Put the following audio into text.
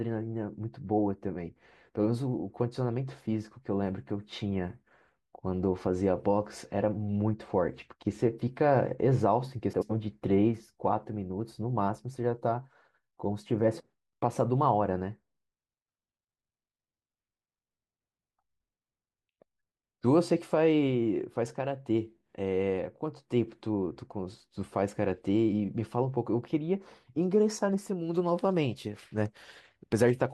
adrenalina muito boa também. Pelo menos o, o condicionamento físico que eu lembro que eu tinha quando eu fazia box, era muito forte, porque você fica exausto em questão de 3 4 minutos, no máximo você já tá como se tivesse passado uma hora, né? Tu, eu sei que faz, faz karatê. É, quanto tempo tu, tu, cons- tu faz karatê? E me fala um pouco. Eu queria ingressar nesse mundo novamente, né? Apesar de estar com